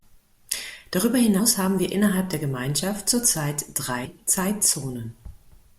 Darüber hinaus haben wir innerhalb der Gemeinschaft zur Zeit drei Zeitzonen.